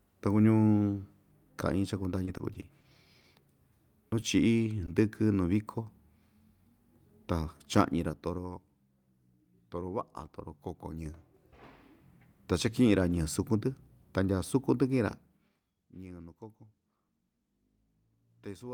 ta kuñu ka'in cha kuu ndañi tuku tyi nu chi'í hndɨkɨ nu viko ta cha'ñi‑ra toro toro va'a toro kokon ñɨɨ ta chaki'in‑ra ñɨɨ sukun‑tɨ ta ndya sukun‑tɨ ki'in‑ra ñɨɨ nu kokon ta isuva'a‑ra